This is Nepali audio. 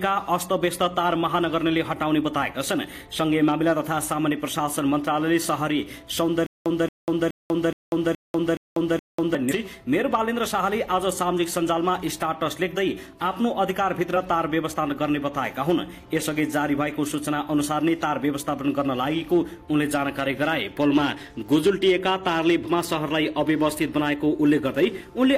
अस्तव्यस्त तार महानगरले हटाउने बताएका छन् सङ्घीय मामिला तथा सामान्य प्रशासन मन्त्रालयले सहरी सौन्दर्यको मेयर बालेन्द्र शाहले आज सामाजिक सञ्जालमा स्टाटस लेख्दै आफ्नो अधिकारभित्र तार व्यवस्थापन गर्ने बताएका हुन् यसअघि जारी भएको सूचना अनुसार नै तार व्यवस्थापन गर्न लागेको उनले जानकारी गराए पोलमा गुजुल्टिएका तारले रूपमा सहरलाई अव्यवस्थित बनाएको उल्लेख गर्दै गर्दै उनले